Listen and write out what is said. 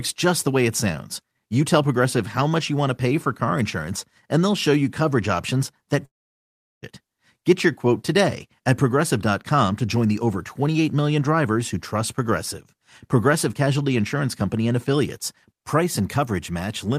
just the way it sounds. You tell Progressive how much you want to pay for car insurance, and they'll show you coverage options that budget. Get your quote today at progressive.com to join the over 28 million drivers who trust Progressive. Progressive Casualty Insurance Company and Affiliates. Price and coverage match